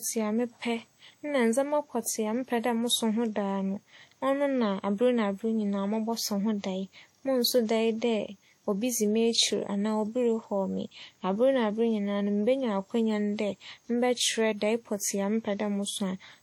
pͻtsee a mepɛ nna ndzɛmba pͻtsee a mepɛ dɛ moso ho daa no, ͻno na aber na aber nyinara mobͻso ho dae. Mo nso dae dɛ obi dzi m'ekyir anaa obi rehaw me. Aber na aber nyinara mebenya akwanya no dɛ mebɛkyerɛ dae pͻtsee a mepɛ dɛ moso a